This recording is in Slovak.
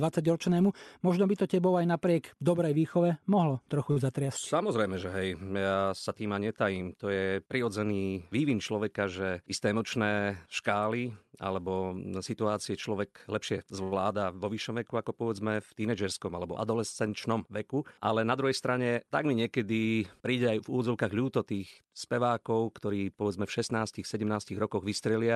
20-ročnému, možno by to tebou aj napriek dobrej výchove mohlo trochu zatriasť. Samozrejme, že hej, ja sa tým a netajím. To je prirodzený vývin človeka, že isté emočné škály alebo situácie človek lepšie zvláda vo vyššom veku ako povedzme v tínedžerskom alebo adolescenčnom veku, ale na druhej strane tak mi niekedy príde aj v úvodzovkách ľúto tých spevákov, ktorí povedzme v 16-17 rokoch vystrelia